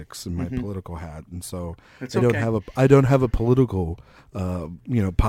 and my mm-hmm. political hat, and so it's I don't okay. have a I don't have a political uh, you know